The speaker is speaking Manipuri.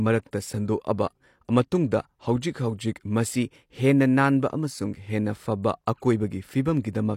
ꯃꯔꯛꯇ ꯁꯟꯗꯣꯛꯑꯕ ꯃꯇꯨꯡꯗ ꯍꯧꯖꯤꯛ ꯍꯧꯖꯤꯛꯇꯤ ꯃꯁꯤ ꯍꯦꯟꯅ ꯅꯥꯟꯕ ꯑꯃꯁꯨꯡ ꯍꯦꯟꯅ ꯐꯕ ꯑꯀꯣꯢꯕꯒꯤ ꯐꯤꯕꯝꯒꯤꯗꯃꯛ